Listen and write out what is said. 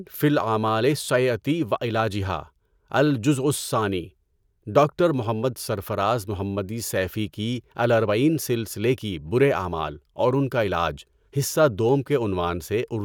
فِی الْاَعْمَالِ السَیّئَۃِ وَعِلَاجِھَا، اَلْجُزْءُ الثَّانِی ڈاکٹر محمد سرفراز محمدی سیفی کی الاربعین سلسلہ کی برے اعمال اور ان کا علاج حصہ دوم کے عنوان سے